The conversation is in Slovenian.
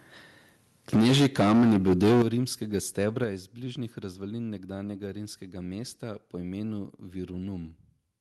Knežji kamen je bil del rimskega stebra iz bližnjih razvalin nekdanjega rimskega mesta, po imenu Virunum.